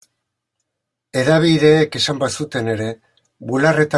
Hedabideek esan bazuten ere, bularretakorik